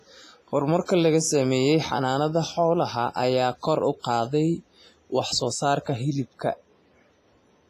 Horumarka laga sameeyay xanaanada xoolaha ayaa kor u qaaday wax soo saarka hilibka.